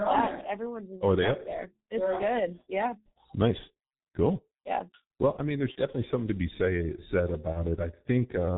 back. Everyone's oh, are they up, there? It's They're good. Up. Yeah. Nice. Cool. Yeah. Well, I mean, there's definitely something to be say, said about it. I think